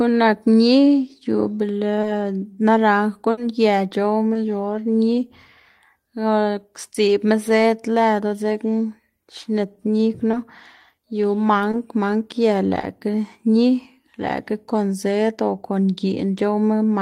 guꞌn nak ñi, yu be lë naranj guꞌn ye c̲h̲owma yu or ñi o sdziꞌbma zed lëdu dzekna xnit ñi knu, yu mang mang ye lëꞌkga ñi, lëꞌkga kon zed o kon giꞌn c̲h̲owma